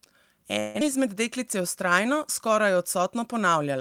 izmed deklic je vztrajno, skoraj odsotno ponavljala: